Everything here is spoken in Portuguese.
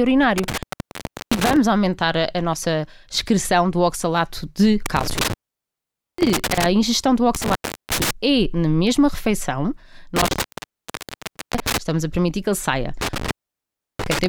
urinário. vamos aumentar a, a, nossa excreção do oxalato de ingestão do é na mesma refeição, nós Estamos a permitir que ele saia. tem